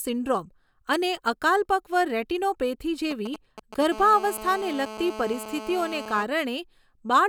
syndrome અને અકાલપક્વ retinopathy જેવી ગર્ભાવસ્થાને લગતી પરિસ્થિતિઓને કારણે